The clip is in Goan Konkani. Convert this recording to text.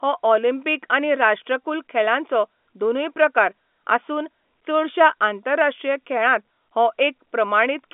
हो ऑलिंपिक आनी राष्ट्रकुल खेळांचो दोनूय प्रकार आसून चडशा आंतरराश्ट्रीय खेळांत हो एक प्रमाणीत